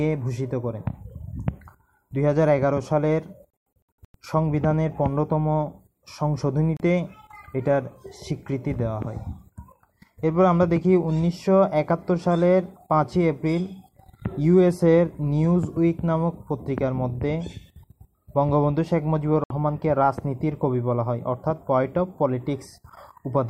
ভূষিত করেন দুই সালের সংবিধানের পনেরোতম সংশোধনীতে এটার স্বীকৃতি দেওয়া হয় এরপর আমরা দেখি উনিশশো সালের পাঁচই এপ্রিল ইউএসের নিউজ উইক নামক পত্রিকার মধ্যে বঙ্গবন্ধু শেখ মুজিবুর রহমানকে রাজনীতির কবি বলা হয় অর্থাৎ পয়েট অফ পলিটিক্স উপাধি